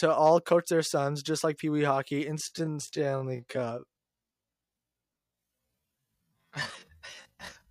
to all coach their sons, just like Pee Wee hockey, instant Stanley Cup.